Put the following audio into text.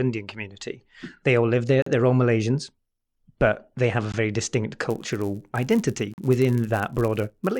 Indian community. They all live there, they're all Malaysians, but they have a very distinct cultural identity within that broader